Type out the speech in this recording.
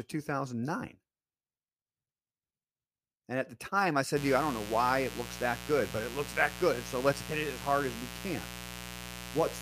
of 2009. And at the time, I said to you, I don't know why it looks that good, but it looks that good. So let's hit it as hard as we can. What's